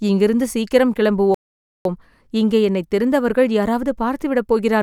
இங்கிருந்து சீக்கிரம் கிளம்புவோம்.. இங்கே என்னைத் தெரிந்தவர்கள் யாராவது பார்த்துவிடப் போகிறார்கள்